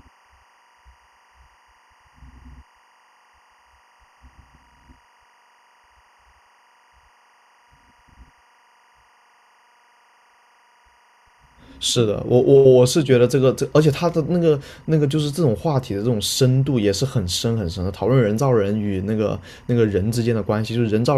是的，我我我是觉得这个这，而且他的那个那个就是这种话题的这种深度也是很深很深的，讨论人造人与那个那个人之间的关系，就是人造